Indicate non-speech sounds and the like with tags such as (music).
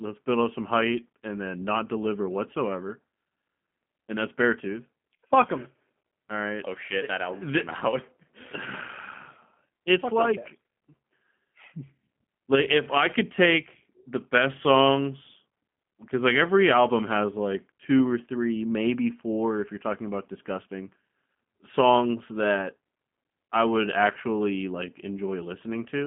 let's build up some height and then not deliver whatsoever and that's beartooth Fuck them. All right. Oh shit, that album the, came out. (sighs) it's Fuck like (laughs) like if I could take the best songs because like every album has like two or three, maybe four if you're talking about disgusting songs that I would actually like enjoy listening to.